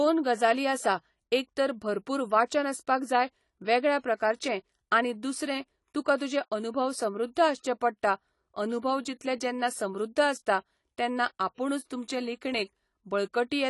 दोन गजाली आसा एक तर भरपूर वाचन आसपाक जाय वेगळ्या प्रकारचें आनी दुसरें तुका तुजें अनुभव समृध्द आसचे पडटा अनुभव जितले जेन्ना समृध्द आसता तेन्ना आपुणूच तुमचे लिखणेक बळकटी